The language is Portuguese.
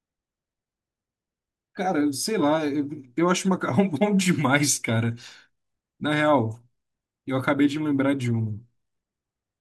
Cara, sei lá, eu, eu acho macarrão bom demais, cara. Na real, eu acabei de lembrar de uma.